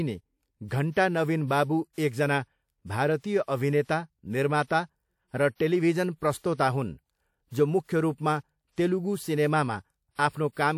घन्टा नविन बाबू एकजना भारतीय अभिनेता, निर्माता, र टेलिभिजन प्रस्तोता हुन् जो मुख्य रूपमा तेलुगु सिनेमामा आफ्नो कामका